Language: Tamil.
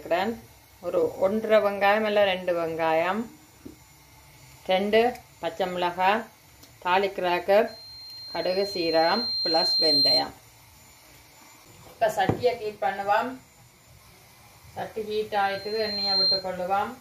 வச்சுருக்கிறேன் ஒரு ஒன்றரை வெங்காயம் இல்லை ரெண்டு வெங்காயம் ரெண்டு பச்சை மிளகாய் தாளிக்கிறாக்கு கடுகு சீரகம் ப்ளஸ் வெந்தயம் இப்போ சட்டியை கீட் பண்ணுவோம் சட்டி ஹீட் ஆயிட்டது எண்ணெயை விட்டு கொள்ளுவோம்